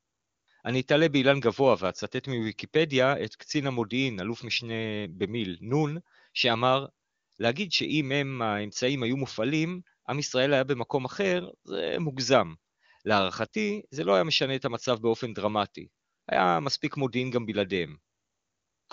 אני אתעלה באילן גבוה ואצטט מוויקיפדיה את קצין המודיעין, אלוף משנה במיל נון, שאמר להגיד שאם הם האמצעים היו מופעלים, עם ישראל היה במקום אחר, זה מוגזם. להערכתי, זה לא היה משנה את המצב באופן דרמטי. היה מספיק מודיעין גם בלעדיהם.